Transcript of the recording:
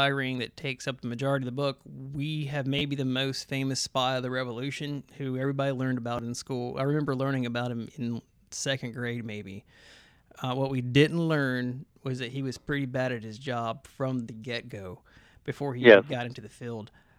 ring that takes up the majority of the book, we have maybe the most famous spy of the revolution who everybody learned about in school. I remember learning about him in second grade, maybe. Uh, what we didn't learn was that he was pretty bad at his job from the get go before he yes. got into the field.